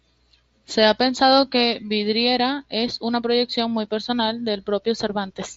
Se ha pensado que Vidriera es una proyección muy personal del propio Cervantes.